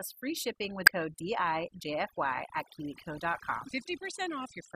plus free shipping with code DIJFY at kiwico.com. 50% off your